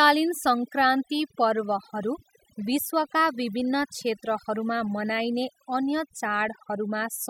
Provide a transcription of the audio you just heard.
सङ्क्रान्ति पर्वहरू विश्वका विभिन्न क्षेत्रहरूमा मनाइने अन्य चाडहरूमा